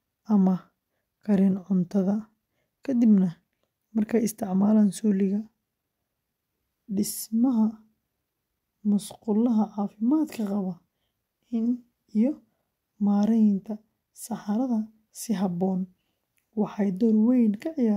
ama karin cuntada, kadibna markay isticmaalaan suuliga. Dhismaha musqulaha caafimaadka qaba iyo maaraynta saxarada si habboon waxay door weyn ka